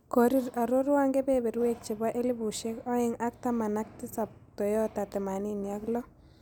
Korir aroruan Kebeeberweek chepo elibusiek aeng' ak taman ak tisap toyota themanini ak loo